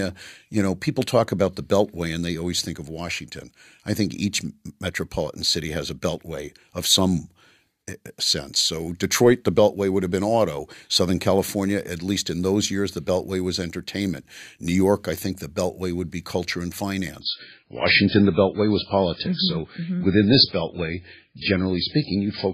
you know, people talk about the beltway and they always think of Washington. I think each metropolitan city has a beltway of some sense. So Detroit, the Beltway would have been auto. Southern California, at least in those years, the Beltway was entertainment. New York, I think the Beltway would be culture and finance. Washington, the Beltway was politics. Mm-hmm, so mm-hmm. within this Beltway, generally speaking, you'd